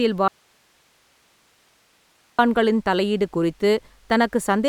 அரசியல்வாதியான தலிபான்களின் தலையீடு குறித்து தனக்கு